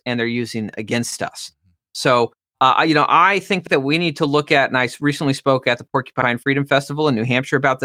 and they're using against us. So uh, you know, I think that we need to look at, and I recently spoke at the Porcupine Freedom Festival in New Hampshire about